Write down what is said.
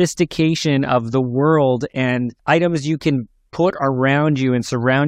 sophistication of the world and items you can put around you and surround